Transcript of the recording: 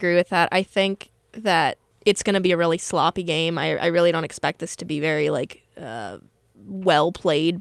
agree with that. I think that it's gonna be a really sloppy game. I, I really don't expect this to be very like. Uh, well played